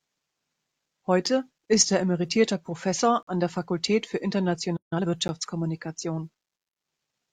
Heute ist er emeritierter Professor an der Fakultät für Internationale Wirtschaftskommunikation.